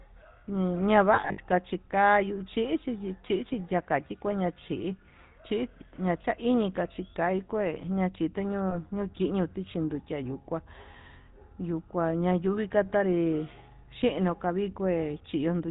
ñañava kachikayu chí chichi chí chichi ña'a kachi kuentá, ñachi ñakaiñi kachika kué chitiño nochiya kitiño kuá yuu kua ña'a yunri katanrí xhinokavi kua chí chiundukia